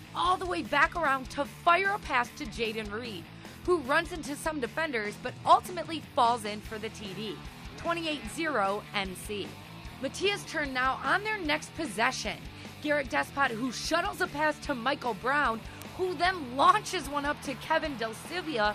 all the way back around to fire a pass to Jaden Reed, who runs into some defenders but ultimately falls in for the TD. 28 0 NC. Metea's turn now on their next possession. Garrett Despot, who shuttles a pass to Michael Brown, who then launches one up to Kevin Del Silvia,